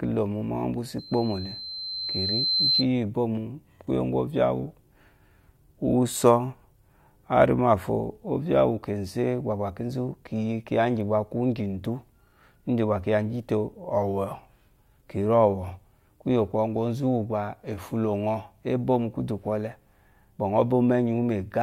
gbaikilomo we ikpomole kiri gu ki remo kuye gu ovya wu so anmafo ovya wu keze gbagba kezu kiya gi ba aku igye udu igi ba kiya gite owo ba kiya owu kuye kɔgu mba ozu wu ba efulongɔ ebo mukudu kole nyɔ bo me nyi wu me ga